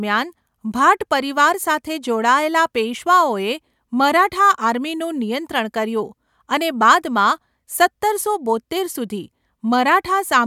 દરમિયાન, ભાટ પરિવાર સાથે જોડાયેલા પેશવાઓએ મરાઠા આર્મીનું નિયંત્રણ કર્યું અને બાદમાં સત્તરસો બોત્તેર સુધી મરાઠા